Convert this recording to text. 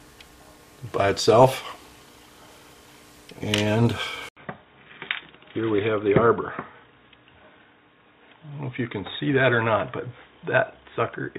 by itself. And here we have the arbor. I don't know if you can see that or not, but that sucker